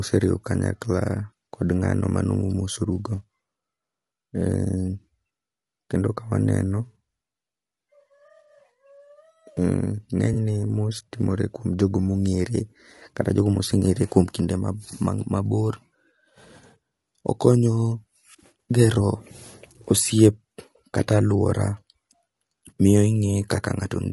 museriwo kanyakla kod ng'ano manu umosorugo. Kendo ka waneno ng'enyne mos timore kuom jogo mong'ere. Kata jogo moseng'ere kuom kinde mabor, okonyo gero osiep kata alwora. Miyo ing'e kaka ng'ato